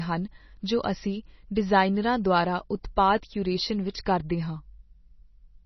ਹਨ ਜੋ ਅਸੀਂ ਡਿਜ਼ਾਈਨਰਾਂ ਦੁਆਰਾ ਉਤਪਾਦ ਕਿਊਰੇਸ਼ਨ ਵਿੱਚ ਕਰਦੇ ਹਾਂ।